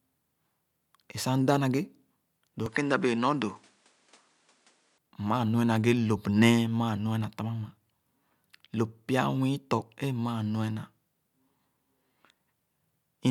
è sah mda na ghe, dõõ kèn mda bẽẽ nɔr dõ, maa nu-e na ghe lõp nẽẽ maa nue na tam ama. Lõp pya nwii tɔ é mmaa nu-e na.